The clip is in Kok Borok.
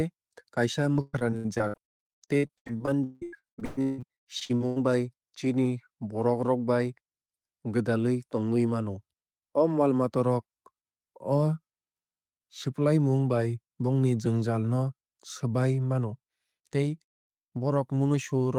kaisa mwkhra ni jaat tei chimpanzee bini simung bai chini borok rok bai gwdlawui tongwui mano. O mal mata rok o siplaimung bai bongni jwngjaal no swbai mano tei borok munisu